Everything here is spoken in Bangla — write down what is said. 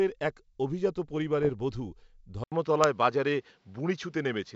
এক অভিজাত পরিবারের বধূ, ধর্মতলায় বাজারে, বুড়ি ছুঁতে নেমেছিলেন